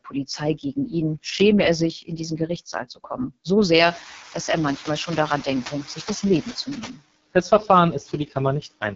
Polizei gegen ihn schäme er sich, in diesen Gerichtssaal zu kommen. So sehr, dass er manchmal schon daran denke, sich das Leben zu nehmen. Das Verfahren ist für die Kammer nicht